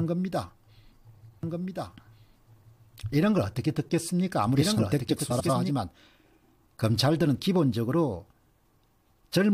겁니다. 이런 걸 어떻게 듣겠습니까? 아무리 선택적 수사라 하지만 검찰들은 기본적으로 젊은